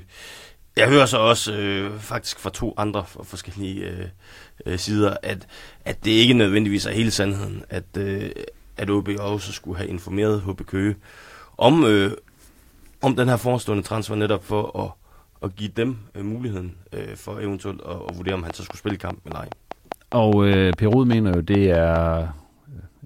jeg hører så også øh, faktisk fra to andre fra forskellige øh, øh, sider, at, at det ikke nødvendigvis er hele sandheden, at, øh, at OB også skulle have informeret HB Køge om, øh, om den her forestående transfer netop for at, at give dem øh, muligheden øh, for eventuelt at, at vurdere, om han så skulle spille kampen eller ej. Og øh, Perud mener jo, det er øh,